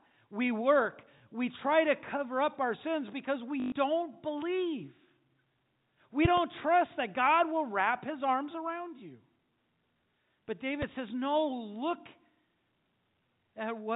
we work, we try to cover up our sins because we don't believe. We don't trust that God will wrap his arms around you. But David says, No, look at what